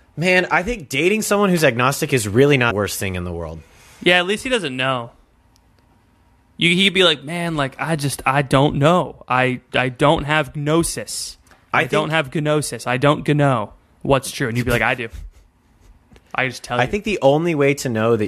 man. I think dating someone who's agnostic is really not worst thing in the world. Yeah, at least he doesn't know. You, he'd be like, man, like I just I don't know. I I don't have gnosis. I, I don't have gnosis. I don't gno what's true, and you'd be like, I do. I just tell you. I think the only way to know that